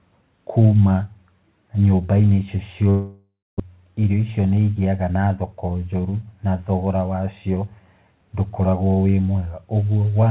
kuma nyũmba-inĩ icio cia , irio icio nĩ igĩaga na thoko njũru na thogora wacio ndũkoragwo wĩ mwega, ũgwo